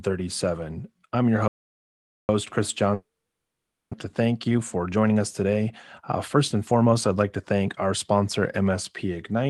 1337. I'm your host, Chris Johnson, to thank you for joining us today. Uh, first and foremost, I'd like to thank our sponsor, MSP Ignite.